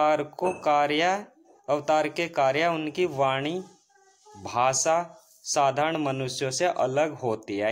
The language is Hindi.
को कार्य अवतार के कार्य उनकी वाणी भाषा साधारण मनुष्यों से अलग होती है